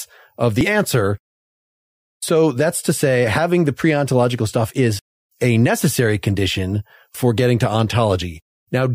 of the answer. So that's to say having the pre-ontological stuff is a necessary condition for getting to ontology. Now,